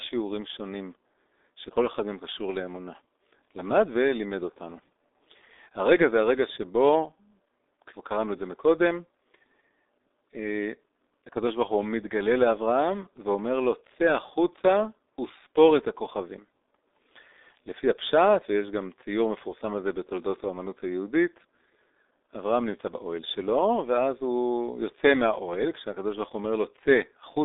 שיעורים שונים, שכל אחד מהם קשור לאמונה. למד ולימד אותנו. הרגע זה הרגע שבו, כבר קראנו את זה מקודם, אה, הקדוש ברוך הוא מתגלה לאברהם ואומר לו, צא החוצה וספור את הכוכבים. לפי הפשט, ויש גם ציור מפורסם על זה בתולדות האמנות היהודית, אברהם נמצא באוהל שלו, ואז הוא יוצא מהאוהל, כשהקדוש ברוך הוא אומר לו, צא החוצה,